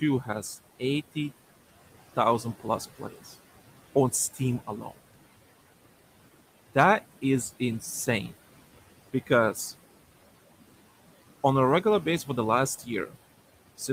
has 80,000 plus players on Steam alone. That is insane because on a regular basis for the last year since